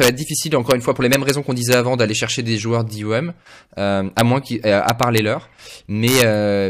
va être difficile encore une fois pour les mêmes raisons qu'on disait avant d'aller chercher des joueurs d'IOM, à moins qu'à part les leurs. Mais